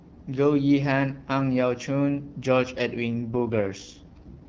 Goh Yihan Ang Yau Choon George Edwin Bogaars